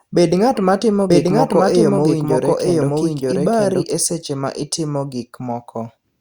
Bed ng'at matimo gik moko e yo mowinjore kendo kik ibari e seche ma itimoe gik moko.